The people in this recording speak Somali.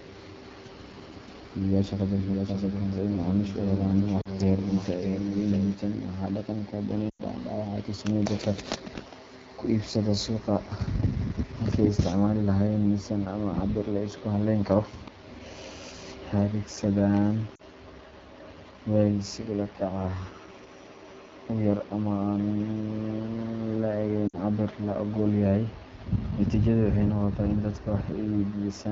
Halkii ay isticmaali lahaayeen miisaan ama cabir la isku halleyn karo, waxay adeegsadaan weel si ula kac ah u yar ama aan le'egayn cabirka la oggol yahay. Natiijadu waxay noqotaa in dadka wax iibsanaya